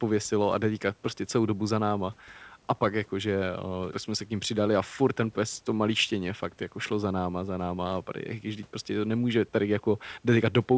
pověsilo a teďka prostě celou dobu za náma. A pak jakože eh, tak jsme se k ním přidali a furt ten pes, to malý štěně fakt jako šlo za náma, za náma a když prostě to nemůže tady jako jde do